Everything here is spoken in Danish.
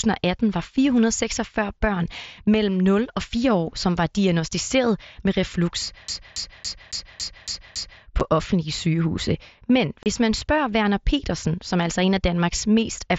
2018 var 446 børn mellem 0 og 4 år, som var diagnostiseret med reflux på offentlige sygehuse. Men hvis man spørger Werner Petersen, som er altså en af Danmarks mest